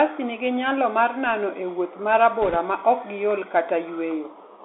nigi nyalo mar nano e wuoth ma rabora maok giol kata yueyo.